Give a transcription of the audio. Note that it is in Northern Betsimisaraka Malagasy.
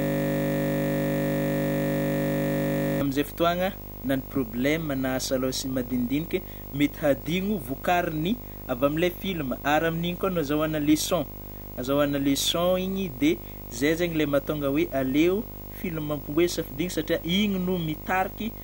amin'izay fotoagna na ny problème na asa lôha sy ny madinidiniky mety hadigno vokarin'ny avy amin'ilay filma ary amin'igny koa no azahoagna leçon azahoana leçon igny de zay zegny ilay mahatonga hoe aleo filma mampimoehy no safidigna satria igny no mitariky